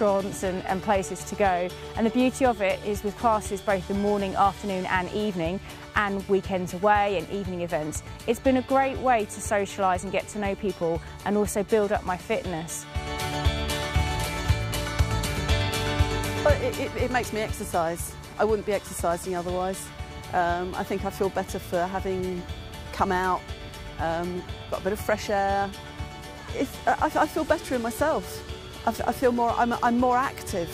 restaurants and, and places to go. And the beauty of it is with classes both the morning, afternoon and evening, and weekends away and evening events. It's been a great way to socialise and get to know people and also build up my fitness. But it, it, it makes me exercise. I wouldn't be exercising otherwise. Um, I think I feel better for having come out, um, got a bit of fresh air. If, I, I, feel better in myself. I, feel more, I'm, I'm more active.